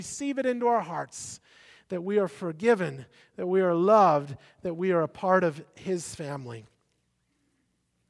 receive it into our hearts that we are forgiven, that we are loved, that we are a part of His family.